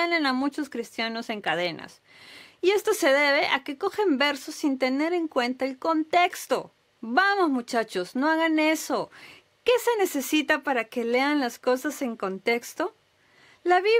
a muchos cristianos en cadenas. Y esto se debe a que cogen versos sin tener en cuenta el contexto. Vamos muchachos, no hagan eso. ¿Qué se necesita para que lean las cosas en contexto? La